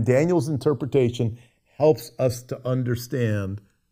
Daniel's interpretation helps us to understand